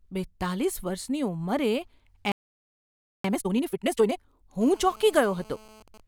બેતાલીસ વર્ષની ઉંમરે એમ.એસ. ધોનીની ફિટનેસ જોઈને હું ચોંકી ગયો હતો.